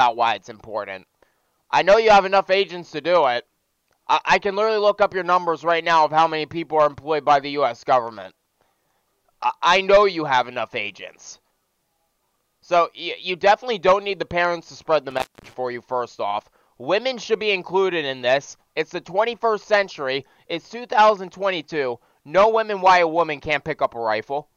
about why it's important? I know you have enough agents to do it. I, I can literally look up your numbers right now of how many people are employed by the U.S. government. I, I know you have enough agents. So you definitely don't need the parents to spread the for you, first off. Women should be included in this. It's the 21st century. It's 2022. No women why a woman can't pick up a rifle.